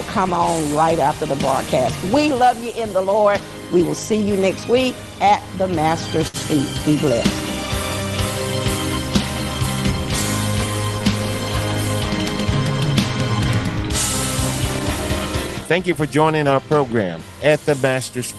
come on right after the broadcast. We love you in the Lord. We will see you next week at the Master's Feet. Be blessed. Thank you for joining our program at the Master's